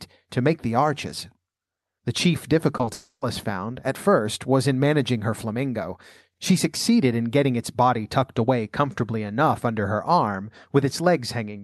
to make the arches. The chief difficulty Alice found, at first, was in managing her flamingo. She succeeded in getting its body tucked away comfortably enough under her arm, with its legs hanging